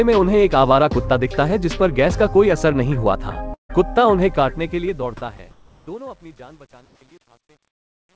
में उन्हें एक आवारा कुत्ता दिखता है जिस पर गैस का कोई असर नहीं हुआ था कुत्ता उन्हें काटने के लिए दौड़ता है दोनों अपनी जान बचाने के लिए भागते हैं धुएं के